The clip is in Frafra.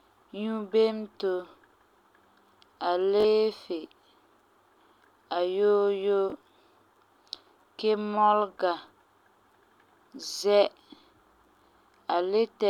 yubemto, aleefi, ayooyo, kemɔlega, zɛa, aletɛɛsi,